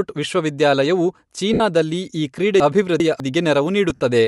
ವಿಶ್ವವಿದ್ಯಾಲಯವು ಚೀನಾದಲ್ಲಿ ಈ ಕ್ರೀಡೆಯ ಅಭಿವೃದ್ಧಿಗೆ ನೆರವು ನೀಡುತ್ತದೆ.